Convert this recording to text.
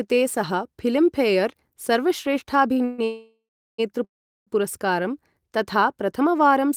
कृते सः फ़िल्मफ़ेयर् सर्वश्रेष्ठाभिनेतृ पुरस्कारं तथा प्रथमवारं